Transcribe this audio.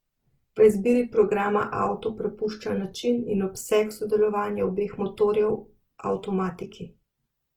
V izbiri programa auto prepušča način in obseg sodelovanja obeh motorjev avtomatiki.